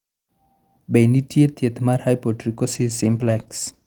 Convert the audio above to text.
Be nitie thieth mar hypotrichosis simplex?